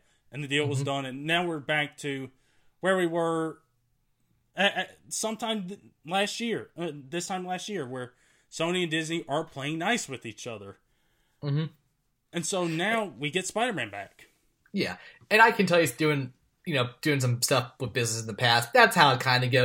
and the deal mm-hmm. was done. And now we're back to where we were at, at sometime th- last year, uh, this time last year, where Sony and Disney are playing nice with each other. Mm-hmm. And so now we get Spider Man back. Yeah, and I can tell you, doing you know doing some stuff with business in the past. That's how it kind of goes.